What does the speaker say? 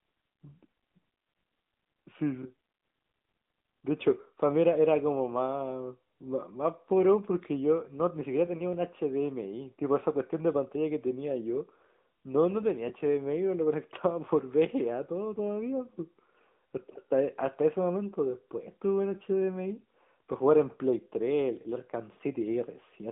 sí, sí. De hecho, para mí era, era como más, más, más porón porque yo no, ni siquiera tenía un HDMI, tipo esa cuestión de pantalla que tenía yo, no, no tenía HDMI, yo lo conectaba por VGA todo todavía. Hasta, hasta ese momento, después estuve en HDMI. para jugar en Play 3, el, el Arkham City, y recién,